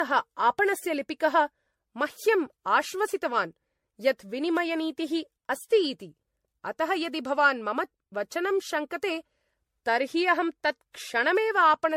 आपणस्य लिपिकः मह्यं आश्वसितवान् यत् विनिमयनीतिः अस्ति इति, अतः यदि भवान् मम वचनं शङ्कते तर्हि अहं तत्क्षणमेव आपणस्य